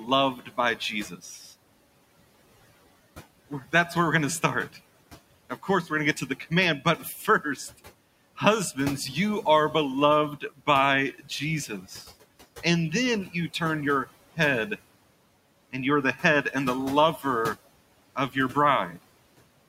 beloved by Jesus. That's where we're going to start. Of course, we're going to get to the command, but first, husbands, you are beloved by Jesus. And then you turn your head, and you're the head and the lover of your bride.